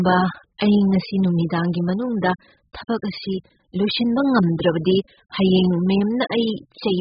ꯑꯩ ꯉꯁꯤ ꯅꯨꯃꯤꯗꯥꯡꯒꯤ ꯃꯅꯨꯡꯗ ꯊꯕꯛ ꯑꯁꯤ ꯂꯣꯏꯁꯤꯟꯕ ꯉꯝꯗ꯭ꯔꯕꯗꯤ, ꯍꯌꯦꯡ ꯃꯦꯝꯅ ꯑꯩ ꯆꯩꯕ